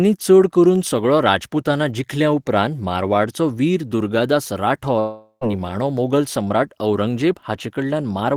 चड करून सगळो राजपूताना जिखल्या उपरांत मारवाडचो वीर दुर्गादास राठौर निमाणो मोगल सम्राट औरंगजेब हाचेकडल्यान मारवाड